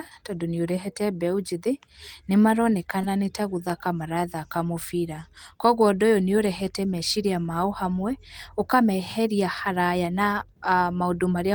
tondũ nĩ ũrehete mbeũ njĩthĩ, nĩ maronekana nĩta gũthaka marathaka mũbira. Koguo ũndũ ũyũ nĩ ũrehete meciiria mao hamwe, ũkameheria haraya na maũndũ marĩa